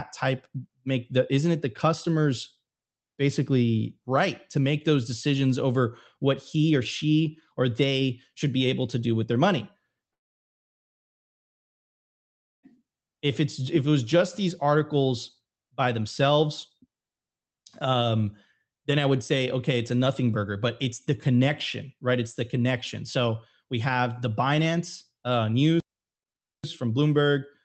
type make the isn't it the customer's basically right to make those decisions over what he or she or they should be able to do with their money? if it's if it was just these articles by themselves, um, then I would say okay, it's a nothing burger. But it's the connection, right? It's the connection. So we have the Binance uh, news from Bloomberg.